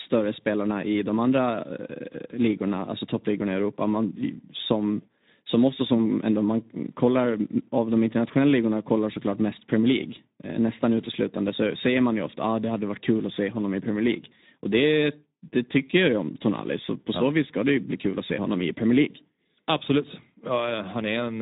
större spelarna i de andra eh, ligorna, alltså toppligorna i Europa. Man, som, som oss och som ändå man kollar av de internationella ligorna kollar såklart mest Premier League. Eh, nästan uteslutande så ser man ju ofta ja ah, det hade varit kul att se honom i Premier League. Och det, det tycker jag ju om Tonali så på ja. så vis ska det ju bli kul att se honom i Premier League. Absolut. Ja, han är